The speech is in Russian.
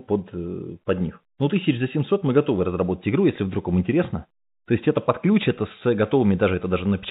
под, э, под них. Ну, тысяч за 700 мы готовы разработать игру, если вдруг вам интересно. То есть это под ключ, это с готовыми даже, это даже